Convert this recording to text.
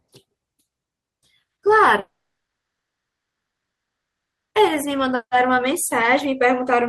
Claro, eles me mandaram uma mensagem, me perguntaram